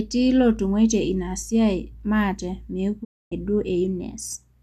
etii sii ilootung'waitie ina siiaai maate meekure duo eyieu nees